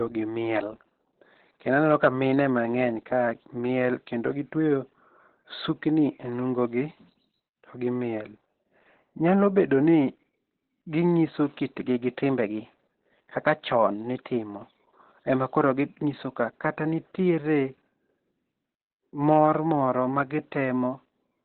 ,jogi miel kendo aneno ka mine ema nge'ny kae, miel kendo gitweyo sukni e onungo gi to gi miel, nyalo bed ni ginyiso kitgi gi timbegi kaka chon nitimo, emakoro ginyiso ka. Kata nitiere mor moro ma gitemo